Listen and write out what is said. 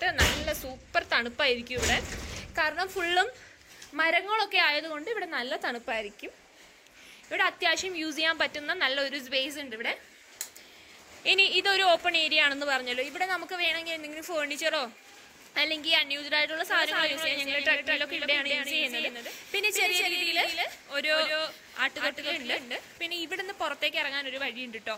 നല്ല സൂപ്പർ തണുപ്പായിരിക്കും ഇവിടെ കാരണം ഫുള്ളും മരങ്ങളൊക്കെ ആയതുകൊണ്ട് ഇവിടെ നല്ല തണുപ്പായിരിക്കും ഇവിടെ അത്യാവശ്യം യൂസ് ചെയ്യാൻ പറ്റുന്ന നല്ലൊരു സ്പേസ് ഉണ്ട് ഇവിടെ ഇനി ഇതൊരു ഓപ്പൺ ഏരിയ ആണെന്ന് പറഞ്ഞല്ലോ ഇവിടെ നമുക്ക് വേണമെങ്കിൽ എന്തെങ്കിലും ഫേർണിച്ചറോ അല്ലെങ്കിൽ അൺയൂസ്ഡ് ആയിട്ടുള്ള സാധനങ്ങളോ യൂസ് ചെയ്യാം ഞങ്ങൾ ട്രെഡ്മില്ലൊക്കെ ഇവിടെയാണ് യൂസ് ചെയ്യുന്നത് പിന്നെ ചെറിയ രീതിയിൽ ഒരു ആട്ടുതൊട്ടിലുണ്ട് പിന്നെ ഇവിടുന്ന് പുറത്തേക്ക് ഇറങ്ങാൻ ഒരു വഴിയുണ്ട് കേട്ടോ